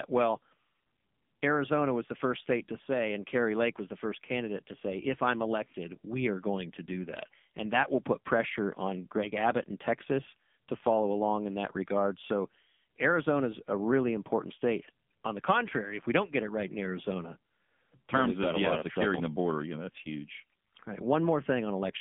Well, Arizona was the first state to say, and Kari Lake was the first candidate to say, if I'm elected, we are going to do that. And that will put pressure on Greg Abbott in Texas to follow along in that regard. So Arizona is a really important state. On the contrary, if we don't get it right in Arizona, in terms of yeah, of securing the border, yeah, that's huge. All right. One more thing on election,